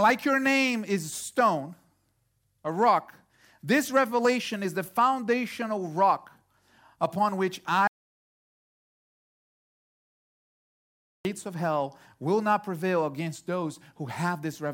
like your name is stone, a rock, this revelation is the foundational rock upon which I gates of hell will not prevail against those who have this